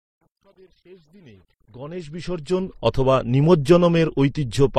উৎসবের শেষ দিনে গণেশ বিসর্জন অথবা নিমজ্জনমের ঐতিহ্য